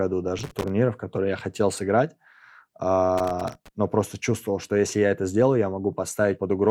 году, даже турниров, которые я хотел сыграть, а, но просто чувствовал, что если я это сделаю, я могу поставить под